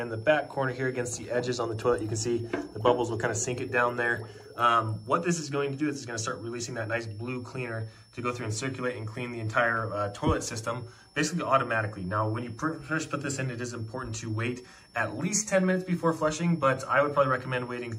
in the back corner here against the edges on the toilet. You can see the bubbles will kind of sink it down there. Um, what this is going to do is it's gonna start releasing that nice blue cleaner to go through and circulate and clean the entire uh, toilet system, basically automatically. Now, when you first put this in, it is important to wait at least 10 minutes before flushing, but I would probably recommend waiting